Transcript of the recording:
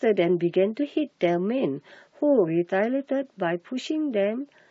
then began to hit the man who retaliated by pushing them